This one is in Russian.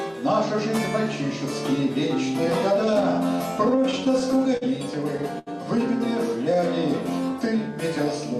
Наша жизнь мальчишеские вечные года, Прочь тоску горите вы, выпитые фляги, Ты, метеослужба,